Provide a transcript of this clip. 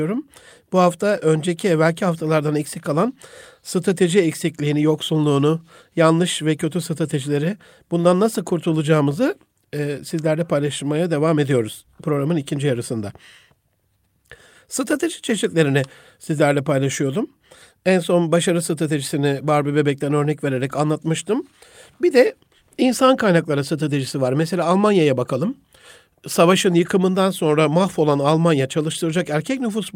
oluyorum bu hafta önceki evvelki haftalardan eksik kalan strateji eksikliğini, yoksunluğunu, yanlış ve kötü stratejileri bundan nasıl kurtulacağımızı e, sizlerle paylaşmaya devam ediyoruz programın ikinci yarısında. Strateji çeşitlerini sizlerle paylaşıyordum. En son başarı stratejisini Barbie Bebek'ten örnek vererek anlatmıştım. Bir de insan kaynakları stratejisi var. Mesela Almanya'ya bakalım savaşın yıkımından sonra mahvolan Almanya çalıştıracak erkek nüfus